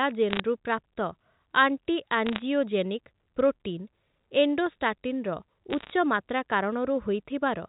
collagen ରୁ ପ୍ରାପ୍ତ anti angiogenic protein, ଏଣ୍ଡୋଷ୍ଟାଟିନ୍‍ର ଉଚ୍ଚ ମାତ୍ରା କାରଣରୁ ହୋଇଥିବାର